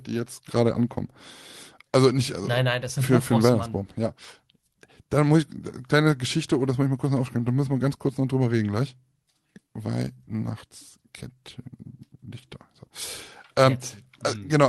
die jetzt gerade ankommen. Also nicht. Also nein, nein, das sind für, für den Weihnachtsbaum. Ja. Dann muss ich, kleine Geschichte, oder oh, das muss ich mal kurz noch aufschreiben, da müssen wir ganz kurz noch drüber reden gleich. Weihnachtskettenlichter. So. Ähm, äh, genau,